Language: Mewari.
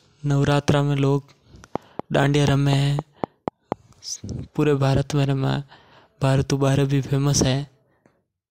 मनक भांगड़ा भी करे।